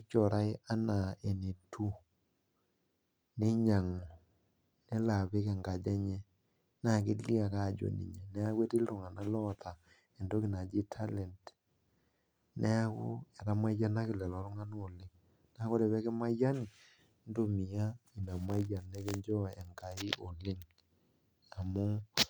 neichorai enaa enatiu nelo apik enkaji enya naa kelio ake ajo ninye neeku etii iltung'anakoota enntoki naji talent naa ore peekimayini intumiya ina mayian nikincho enkai oleng amu